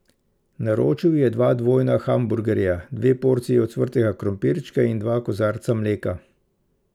Naročil je dva dvojna hamburgerja, dve porciji ocvrtega krompirčka in dva kozarca mleka.